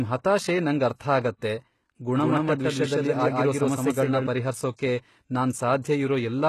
ಹತಾಶೆ ನಂಗ್ ಅರ್ಥಾಗತ್ತೆ, ಗುಣಮಟ್ಟದ್ ವಿಷ್ಯದಲ್ಲಿ ಆಗಿರೋ ಸಮಸ್ಯೆಗಳ್ನ ಪರಿಹರ್ಸೋಕೆ ನಾನ್ ಸಾಧ್ಯ ಇರೋ ಎಲ್ಲಾ